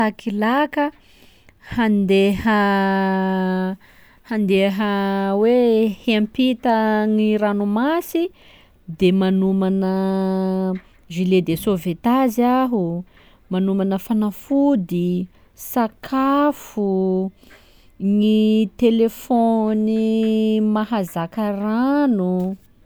laka handeha handeha hoe hiampita gny ranomasy de manomana gilet de sauvetage aho, manomana fanafody, sakafo, gny telefôny mahazaka rano.